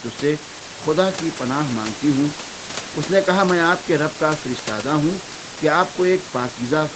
تجھ سے خدا کی پناہ مانگتی ہوں اس نے کہا میں آپ کے رب کا فرشتادہ ہوں کہ آپ کو ایک پاکیزہ